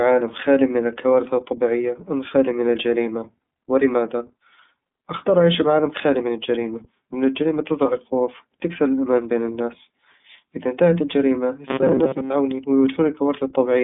عالم خالٍ من الكوارث الطبيعية أم خالٍ من الجريمة؟ ولماذا؟ أختار أعيش بعالم خالي من الجريمة لأن الجريمة تزرع الخوف وتكسر الأمان بين الناس إذا انتهت الجريمة، يصير الناس متعاونين ويواجهون الكوارث الطبيعية